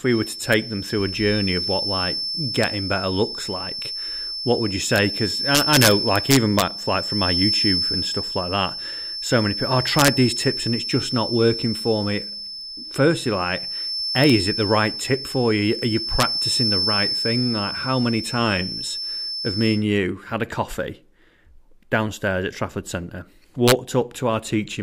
we were to take them through a journey of what like getting better looks like, what would you say? Because I, know, like even back like from my YouTube and stuff like that, so many people, oh, I tried these tips and it's just not working for me. Firstly, like. A, is it the right tip for you? Are you practicing the right thing? Like, how many times of me and you had a coffee downstairs at Trafford Centre, walked up to our teaching